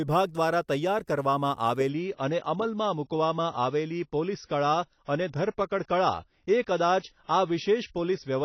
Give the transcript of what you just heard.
વિભાગ દ્વારા તૈયાર કરવામાં આવેલી અને અમલમાં મુકવામાં આવેલી પોલીસ કળા અને ધરપકડ કળા એ કદાચ આ વિશેષ પોલીસ